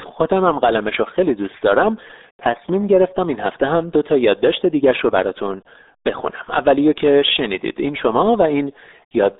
خودم هم قلمش رو خیلی دوست دارم تصمیم گرفتم این هفته هم دو تا یادداشت دیگه رو براتون بخونم اولیو که شنیدید این شما و این